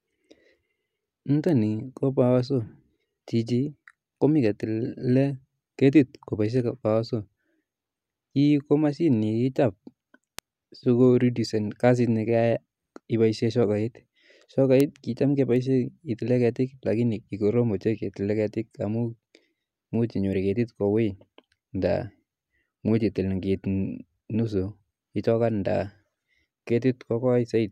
Niitoni ko power saw, chiichi komi kotile ketit koboisie powersaw nii ko mashinit ap sikoredusen kasiit nekeyae iboisie shokait , shokait kicham keboisie ketile ketiik l lakini kikorom oche ketile ketik amu muuch inyoor ketik kouui nda muuch itil ngiit nusu ichookan nda ketik kokooi zaidi